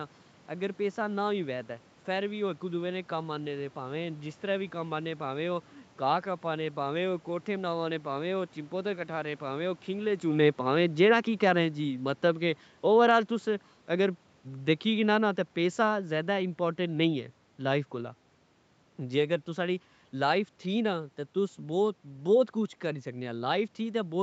اگر پیسا نا وی وہہ تہ فیر وی او اک دؤئے دے کم آنے پاویں جس طرع وی کم آنے پاویں او کا کپانے، پاوے او کوٹھے بنانے، پاوے اوچمپوزے کٹھارے، پاوے او کھنگلے چننے ،پاوے جیڑا کج کرنے جی اورآل تس اگر دیکھی کنا نا تہ پیسا ذئدا امپورٹینٹ نئی اہہ لائف کولاں جے اگر تساں نی لائف تھی نا تہ تس بوت کج کری سکنے او۔ لائف تھی تہ بوت